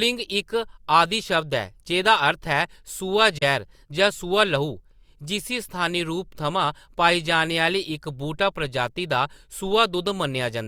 इक आदि शब्द ऐ जेह्‌दा अर्थ ऐ सूहा जैह्‌‌र जां सूहा लहु, जिसी स्थानी रूप थमां पाई जाने आह्‌‌‌ली इक बूह्‌‌टा प्रजाति दा सूहा दुद्ध मन्नेआ